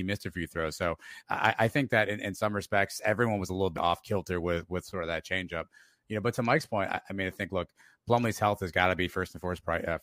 missed a few throws. So I, I think that in, in some respects, everyone was a little bit off kilter with with sort of that changeup you know, but to Mike's point, I, I mean, I think look, Plumlee's health has got to be first and foremost pri- uh,